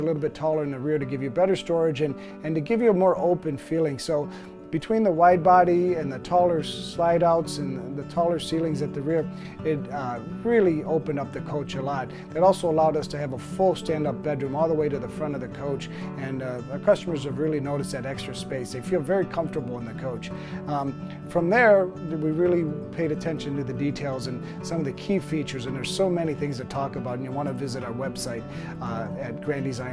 little bit taller in the rear to give you better storage and, and to give you a more open feeling. So between the wide body and the taller slide outs and the taller ceilings at the rear, it uh, really opened up the coach a lot. That also allowed us to have a full stand-up bedroom all the way to the front of the coach, and uh, our customers have really noticed that extra space. They feel very comfortable in the coach. Um, from there, we really paid attention to the details and some of the key features, and there's so many things to talk about, and you want to visit our website uh, at